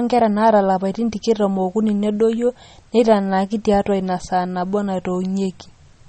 oonkera naata ilapaitin tikitam ookuni nedoyio neitanaaki tiatua inasaa nabo natoiunyieki